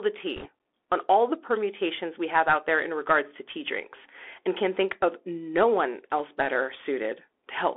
the tea on all the permutations we have out there in regards to tea drinks and can think of no one else better suited to help